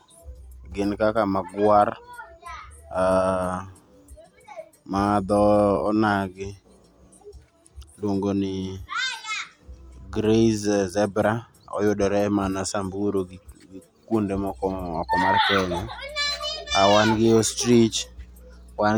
gin kaka magwar, aah, madho onagi luongo ni grey zebra, oyudore mana Samburu gi kuonde moko oko mar Kenya. Wan gi Ostrich, wan